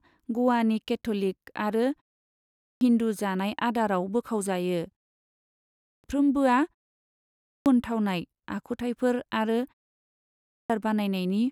ग'वानि केथ'लिक आरो हिन्दु जानाय आदाराव बोखावजायो, मोनफ्रोमबोआ गुबुन थावनाय, आखुथायफोर आरो आदार बानायनायनि